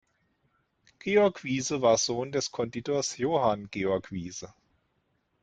Georg Wiese war Sohn des Konditors Johann Georg Wiese.